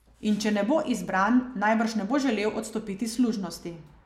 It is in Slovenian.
In če ne bo izbran, najbrž ne bo želel odstopiti služnosti.